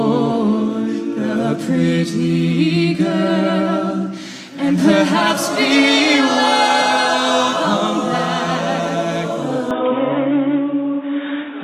a pretty girl and perhaps be welcome back again.